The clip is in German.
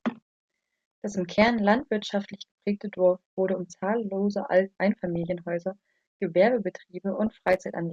Das im Kern landwirtschaftlich geprägte Dorf wurde um zahllose Einfamilienhäuser, Gewerbebetriebe und Freizeitanlagen